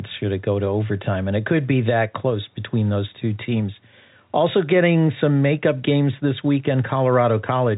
should it go to overtime, and it could be that close between those two teams. Also, getting some makeup games this weekend. Colorado College,